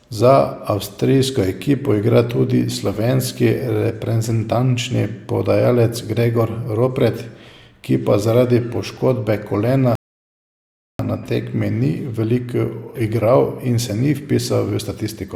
Za avstrijsko ekipo igra tudi slovenski reprezentančni podajalec Gregor Ropret, ki pa zaradi poškodbe kolena na tekmi ni veliko igral in se ni vpisal v statistiko.